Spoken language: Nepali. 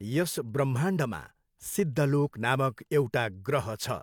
यस ब्रह्माण्डमा सिद्धलोक नामक एउटा ग्रह छ।